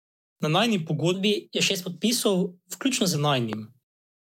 Na najini pogodbi je šest podpisov, vključno z najinim.